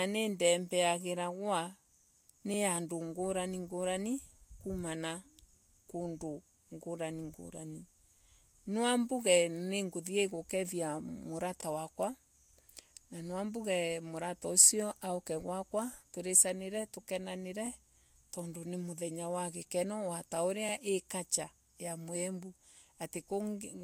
nindembeagagiragwa ni andu ngurani gukethia murata wakwa na nwambuge murata wakwa nwambuge usio murata auke tuseranire tukenanire tondu ni muthenya wa gikeno ta uria i culture ya kiembu